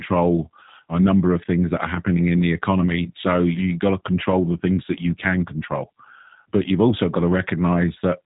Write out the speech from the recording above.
control a number of things that are happening in the economy. So you've got to control the things that you can control. But you've also got to recognize that